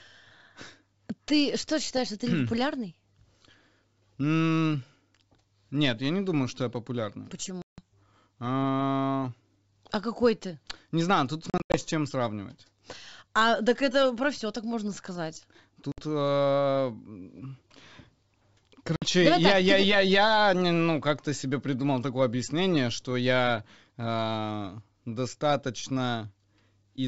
Ты что считаешь, что ты не хм. популярный? Нет, я не думаю, что я популярный. Почему? А, а, какой ты? Не знаю, тут смотря с чем сравнивать. А так это про все так можно сказать. Тут... А, короче, я, так, я, ты- я, я, не- ну, как-то себе придумал такое объяснение, что я а, достаточно